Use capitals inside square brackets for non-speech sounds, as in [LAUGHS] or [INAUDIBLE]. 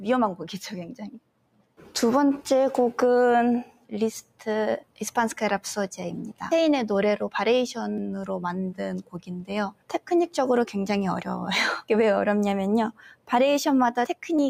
위험한 곡이죠, 굉장히. 두 번째 곡은 리스트 이스판스카 랍소디입니다페인의 노래로 바레이션으로 만든 곡인데요. 테크닉적으로 굉장히 어려워요. [LAUGHS] 이게 왜 어렵냐면요. 바레이션마다 테크닉이